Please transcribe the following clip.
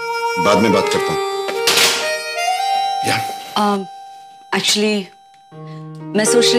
बाद में बात करता हूँ एक्चुअली um, मैं सोच